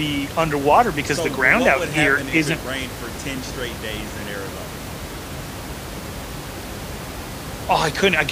be underwater because so the ground out here isn't rained for 10 straight days in Arizona. Oh, I couldn't I